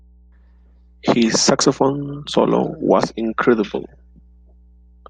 His saxophone solo was incredible.